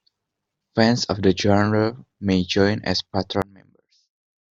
Fans of the genre may join as patron members.